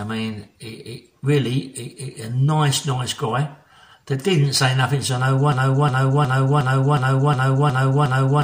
mean, really, a nice, nice guy that didn't say nothing to so no one. And